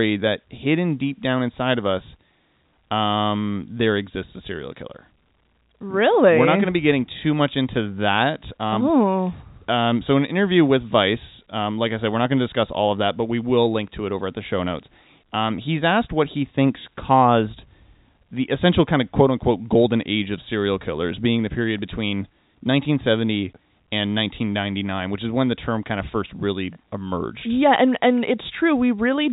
that hidden deep down inside of us, um, there exists a serial killer. Really? We're not going to be getting too much into that. Um, oh. Um, so, an interview with Vice, um, like I said, we're not going to discuss all of that, but we will link to it over at the show notes. Um, he's asked what he thinks caused the essential kind of quote unquote golden age of serial killers, being the period between 1970 and 1999, which is when the term kind of first really emerged. Yeah, and and it's true we really